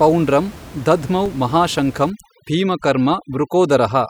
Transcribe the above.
ಪೌಂಡ್ರಂ ದಧ್ಮೌ ಮಹಾಶಂಖಂ ಭೀಮಕರ್ಮಾ ವೃಕೋದರಃ।